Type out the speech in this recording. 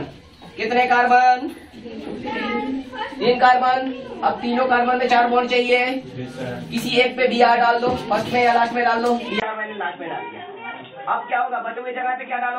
कितने कार्बन तीन कार्बन अब तीनों कार्बन में चार बॉन्ड चाहिए किसी एक पे बी आर डाल दो फर्स्ट में या लास्ट में डाल दो बी आर मैंने लास्ट में डाल दिया अब क्या होगा बचे हुए जगह पे क्या